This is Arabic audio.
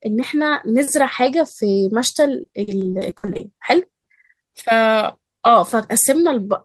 ان احنا نزرع حاجه في مشتل ال- الكليه حلو ف اه فقسمنا لب-